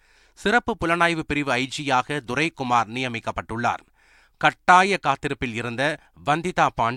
சிறப்பு புலனாய்வு பிரிவு ஐஜியாக துரைக்குமார் நியமிக்கப்பட்டுள்ளார் கட்டாய காத்திருப்பில் இருந்த வந்திதா பாண்டே